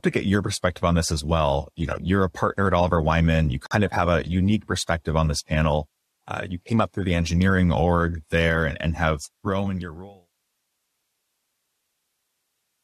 to get your perspective on this as well. You know, you're a partner at Oliver Wyman. You kind of have a unique perspective on this panel. Uh, you came up through the engineering org there and, and, have grown your role. What kind of has that progression,